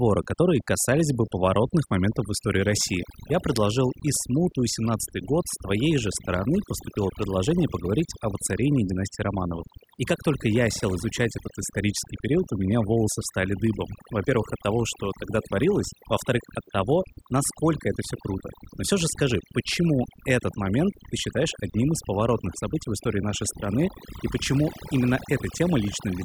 которые касались бы поворотных моментов в истории России. Я предложил и смуту, и 17 год. С твоей же стороны поступило предложение поговорить о воцарении династии Романовых. И как только я сел изучать этот исторический период, у меня волосы встали дыбом. Во-первых, от того, что тогда творилось, во-вторых, от того, насколько это все круто. Но все же скажи, почему этот момент ты считаешь одним из поворотных событий в истории нашей страны, и почему именно эта тема лично для